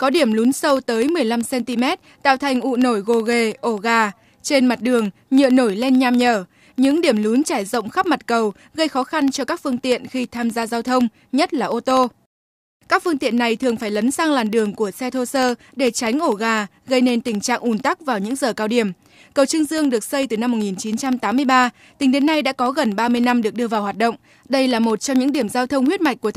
có điểm lún sâu tới 15cm, tạo thành ụ nổi gồ ghề, ổ gà. Trên mặt đường, nhựa nổi lên nham nhở. Những điểm lún trải rộng khắp mặt cầu gây khó khăn cho các phương tiện khi tham gia giao thông, nhất là ô tô. Các phương tiện này thường phải lấn sang làn đường của xe thô sơ để tránh ổ gà, gây nên tình trạng ùn tắc vào những giờ cao điểm. Cầu Trưng Dương được xây từ năm 1983, tính đến nay đã có gần 30 năm được đưa vào hoạt động. Đây là một trong những điểm giao thông huyết mạch của